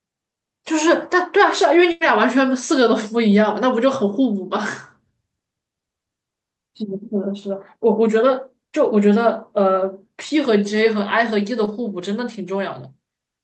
就是，但对啊，是啊，因为你们俩完全四个都不一样，那不就很互补吗？是的，是的，是的我我觉得，就我觉得，呃，P 和 J 和 I 和 E 的互补真的挺重要的。